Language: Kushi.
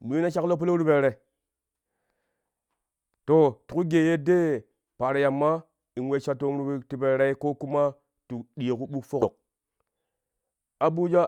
min yuuna shaklo palau ti po tere to ti ku gee yeddee paaro yamma in we sha toom ti po terei ko kuma ti diyo ƙuɓuk foƙi ɗok abuja